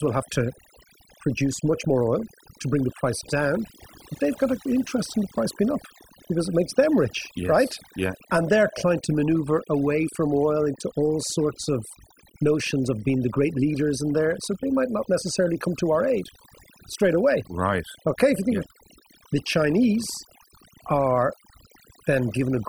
will have to produce much more oil to bring the price down, but they've got an interest in the price being up because it makes them rich, yes. right? Yeah. And they're trying to maneuver away from oil into all sorts of notions of being the great leaders in there. So they might not necessarily come to our aid straight away. Right. Okay, if you think yeah. the Chinese are then given a